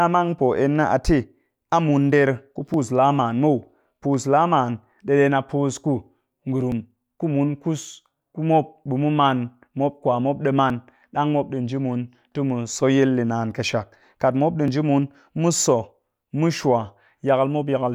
mang po en a te a mun nder ku puus laa man muw, puus laa man ɗi ɗen a puus ku ngurum ku mun kus ku mop ɓe mu man mop kwa mop ɗi man dang mop ɗi nji mun ti mu soyil ɗi naan ƙɨshak. Kat mop nji mun mu so, mu shwa yakal mop ɗi yakal